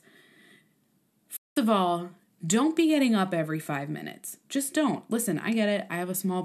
first of all, don't be getting up every five minutes. Just don't. Listen, I get it. I have a small